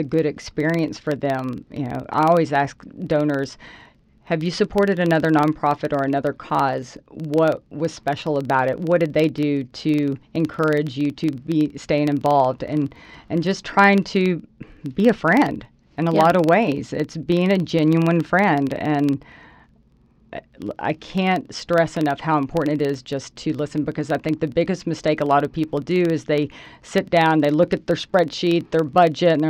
a good experience for them. You know, I always ask donors, have you supported another nonprofit or another cause? What was special about it? What did they do to encourage you to be staying involved and and just trying to be a friend in a yeah. lot of ways. It's being a genuine friend and I can't stress enough how important it is just to listen because I think the biggest mistake a lot of people do is they sit down, they look at their spreadsheet, their budget, and they're